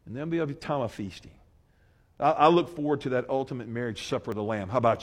and there'll be a time of feasting. I, I look forward to that ultimate marriage supper of the Lamb. How about